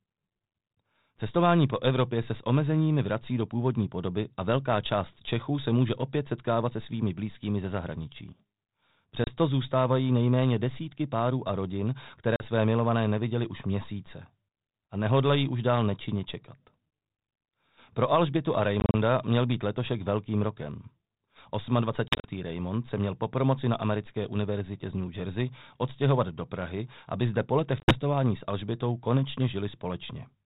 Cestování po Evropě se s omezeními vrací do původní podoby a velká část Čechů se může opět setkávat se svými blízkými ze zahraničí. Přesto zůstávají nejméně desítky párů a rodin, které své milované neviděli už měsíce. A nehodlají už dál nečinně čekat. Pro Alžbětu a Raymonda měl být letošek velkým rokem – 28-letý Raymond se měl po promoci na americké univerzitě z New Jersey odstěhovat do Prahy, aby zde po letech cestování s Alžbětou konečně žili společně.